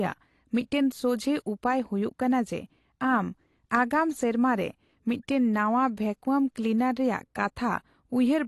ᱨᱮᱭᱟᱜ ᱢᱤᱫᱴᱟᱝ ᱥᱚᱡᱦᱮ ᱩᱯᱟᱹᱭ ᱦᱩᱭᱩᱜ ᱠᱟᱱᱟ ᱡᱮ, ᱟᱢ ᱟᱜᱟᱢ ᱥᱮᱢᱟᱨ ᱨᱮ ᱢᱤᱫᱴᱟᱝ ᱱᱟᱣᱟ ᱵᱷᱮᱠᱚᱣᱟᱢ ᱠᱞᱤᱱᱟᱨ ᱨᱮᱭᱟᱜ ᱠᱟᱛᱷᱟ ᱩᱭᱦᱟᱹᱨ